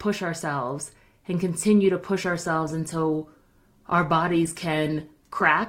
push ourselves and continue to push ourselves until our bodies can crack